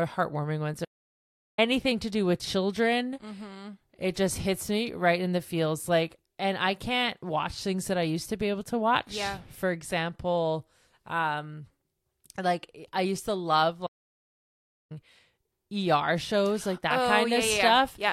or heartwarming ones Anything to do with children. Mm-hmm it just hits me right in the feels like and I can't watch things that I used to be able to watch. Yeah. For example, um like I used to love ER shows, like that oh, kind yeah, of yeah, stuff. Yeah.